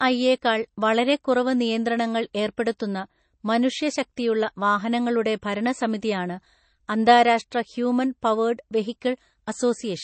യുസിഐയേക്കാൾ വളരെ കുറവ് നിയന്ത്രണങ്ങൾ ഏർപ്പെടുത്തുന്ന മനുഷ്യശക്തിയുള്ള വാഹനങ്ങളുടെ ഭരണസമിതിയാണ് അന്താരാഷ്ട്ര ഹ്യൂമൻ പവേർഡ് വെഹിക്കിൾ അസോസിയേഷൻ.